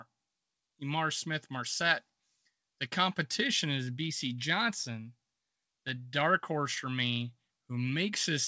Mar Smith Marsette. The competition is Bisi Johnson, the dark horse for me, who makes his